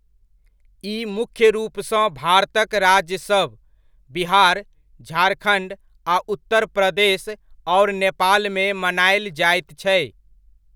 ई मुख्य रूपसँ भारतक राज्यसभ बिहार, झारखण्ड आ उत्तर प्रदेश आओर नेपालमे मनायल जाइत छै।